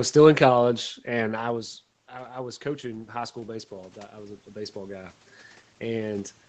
was still in college and I was I, I was coaching high school baseball. I was a, a, baseball guy, and